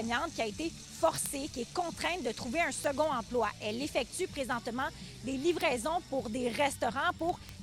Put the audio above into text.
enseignante qui a été forcée, qui est contrainte de trouver un second emploi. Elle effectue présentement des livraisons pour des restaurants pour